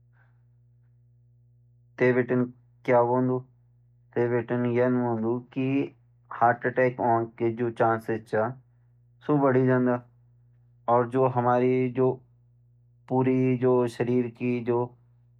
ते बीतीन यन होंदू की हार्टटैक के चांसीज़ सु बड़ी जोंदा।